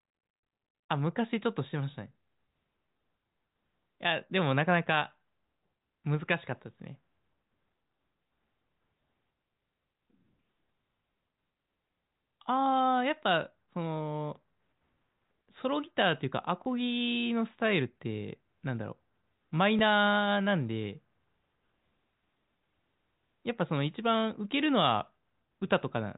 あ、昔ちょっとしてましたね。いや、でもなかなか難しかったですね。ああ、やっぱ、その、ソロギターというか、アコギのスタイルって、なんだろう。マイナーなんで、やっぱその一番受けるのは歌とかな